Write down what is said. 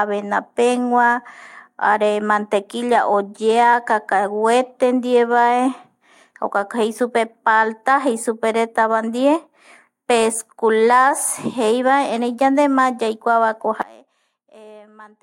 avena pegua, jare mantequilla oyea kakahuete ndievae, jokuako jei supe palta jei superetavae ndie besculas jei erei yande má yaikuava jaeko